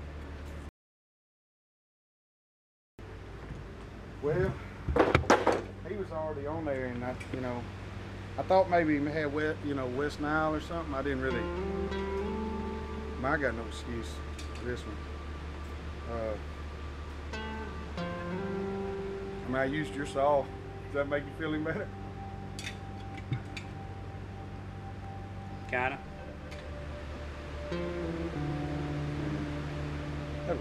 Well he was already on there, and I, you know, I thought maybe he had wet, you know West Nile or something. I didn't really. I got no excuse for this one. Uh, I mean, I used your saw. Does that make you feel any better? Kinda. That